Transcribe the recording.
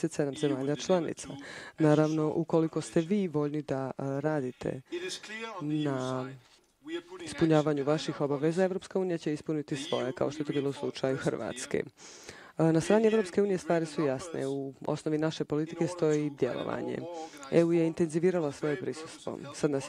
27 zemalja članica. Naravno, ukoliko ste vi voljni da radite na ispunjavanju vaših obaveza, Evropska unija će ispuniti svoje, kao što je to bilo u slučaju Hrvatske. Eh, na strani Evropske unije stvari su jasne. U osnovi naše politike stoji djelovanje. EU je intenzivirala svoje prisustvo. Sad nas